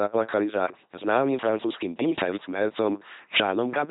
zaplakali za známym francúzským vynikajúcim hercom Jeanom Gabénom.